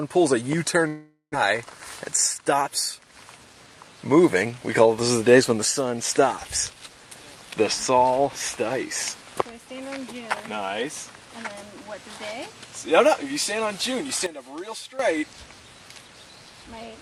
pulls a U-turn sky, it stops moving. We call those the days when the sun stops. The solstice. So I stand on June. Nice. And then what the day? No, no. If you stand on June, you stand up real straight. My...